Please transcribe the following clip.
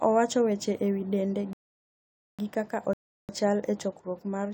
owacho weche ewi dende gi kaka ochal e chokruok mar